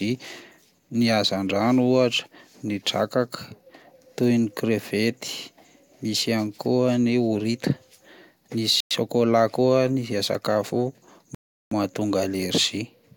ny hazan-drano ohatra ny drakaka, toy ny crevette, misy ihany koa ny horita, misy sôkôla koa ny sakafo mahatonga alerzia.